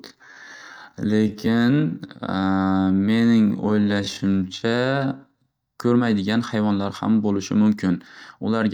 lekin mening o'ylashimcha ko'rmaydigan hayvonlar ham bo'lishi mumkin. Ularga